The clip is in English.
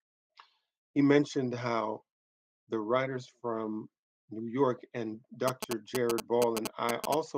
he mentioned how the writers from New York and Dr. Jared Ball and I also